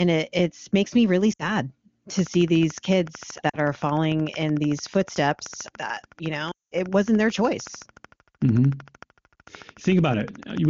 and it it's, makes me really sad to see these kids that are falling in these footsteps that, you know, it wasn't their choice. Mm-hmm. Think about it.